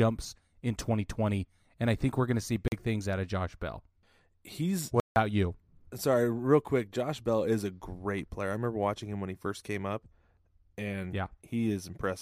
jumps in 2020, and I think we're going to see big things out of Josh Bell. He's what about you? Sorry, real quick. Josh Bell is a great player. I remember watching him when he first came up, and yeah, he is impressive.